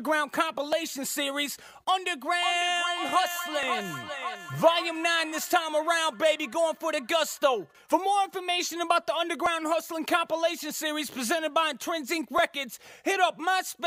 underground compilation series, Underground, underground Hustlin'. Volume 9 this time around, baby, going for the gusto. For more information about the Underground Hustlin' compilation series presented by Intrinsic Records, hit up